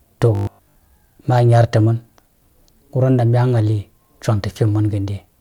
to, ma nyar ta man. Ngarwon ɗaŋ mya ŋal Chong ta fim man nghandi